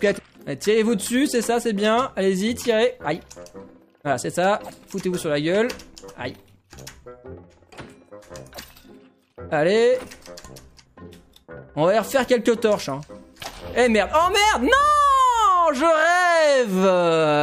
squelettes Tirez-vous dessus c'est ça c'est bien Allez-y tirez Aïe Voilà c'est ça Foutez-vous sur la gueule Aïe Allez On va refaire quelques torches hein. Eh merde Oh merde Non Je rêve euh,